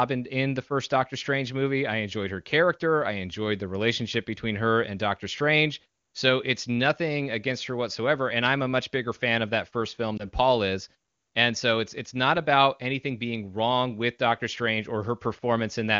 in, in the first Doctor Strange movie. I enjoyed her character, I enjoyed the relationship between her and Doctor Strange. So it's nothing against her whatsoever. And I'm a much bigger fan of that first film than Paul is. And so it's it's not about anything being wrong with Doctor Strange or her performance in that